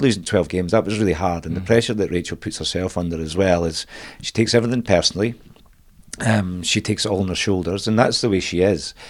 losing 12 games, that was really hard. And mm. the pressure that Rachel puts herself under as well is she takes everything personally. Um, she takes it all on her shoulders, and that's the way she is.